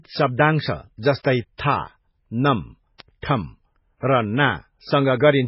शब्दांश, जस्तै, था, नम, ठम र ना सँग गरिन्छ।